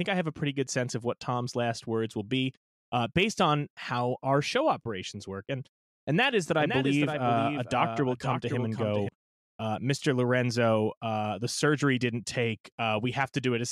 think I have a pretty good sense of what Tom's last words will be uh, based on how our show operations work. And, and that is that I believe uh, a doctor will come to him and go, uh, Mr. Lorenzo, uh, the surgery didn't take. Uh, we have to do it a